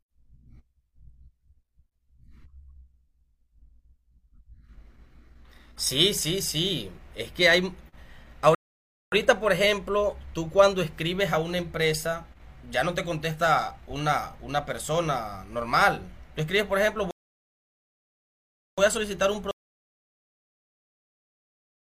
Sí, sí, sí. Es que hay, Ahorita, por ejemplo, tú cuando escribes a una empresa, ya no te contesta una, una persona normal. Tú escribes, por ejemplo, voy a solicitar un